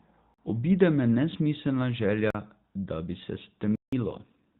Obide me nesmiselna želja, da bi se stemnilo.